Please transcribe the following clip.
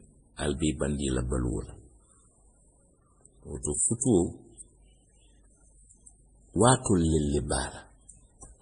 ali be i bandii la baluo la. Woto futuo, waatoolu le le be a la.